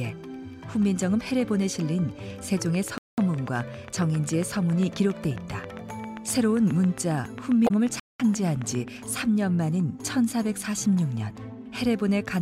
훈민정음 해례본에 실린 세종의 서문과 정인지의 서문이 기록돼 있다. 새로운 문자 훈민정음을 창제한 지 3년 만인 1446년 헤레본의